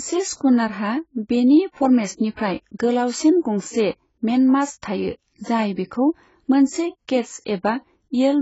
मोनसे स्कूनारहा बेनि फर्मेस्टनिफ्राय गोलावसिन गंसे मेनमास्ट थायो, जाय बेखौ मोनसे केत्च एबा इयल